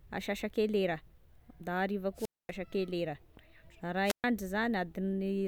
asasake lera, da hariva asasake lera ray andro zany adiny